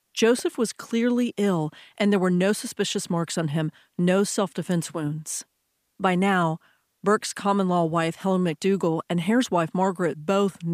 Joseph was clearly ill, and there were no suspicious marks on him, no self defense wounds. By now, Burke's common law wife, Helen McDougal, and Hare's wife, Margaret, both